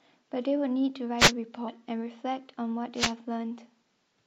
but they would need to write a report and reflect on what they have learnt